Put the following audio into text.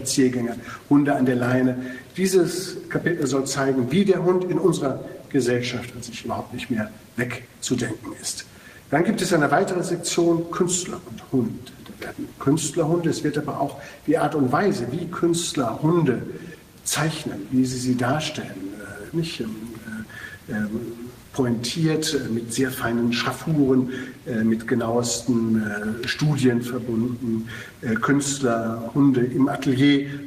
Spaziergänger, Hunde an der Leine. Dieses Kapitel soll zeigen, wie der Hund in unserer Gesellschaft an sich überhaupt nicht mehr wegzudenken ist. Dann gibt es eine weitere Sektion Künstler und Hund. Da werden Künstlerhunde, es wird aber auch die Art und Weise, wie Künstler Hunde zeichnen, wie sie sie darstellen, äh, nicht im äh, äh, pointiert, äh, mit sehr feinen Schraffuren, äh, mit genauesten Studien verbunden, Künstler, Hunde im Atelier,